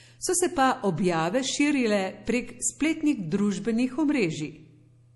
So se pa objave širile prek spletnih družbenih omrežij.